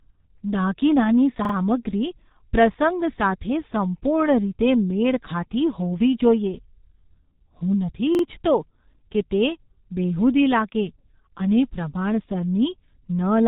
દાગીનાની સામગ્રી પ્રસંગ સાથે સંપૂર્ણ રીતે મેળ ખાતી હોવી જોઈએ. હું નથી ઈચ્છતો કે તે બેહુદી લાગે અને પ્રમાણસરની ન